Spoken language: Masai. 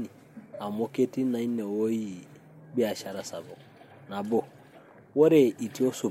amu ketii ine weji biashara sapuk. Nabo, ore itii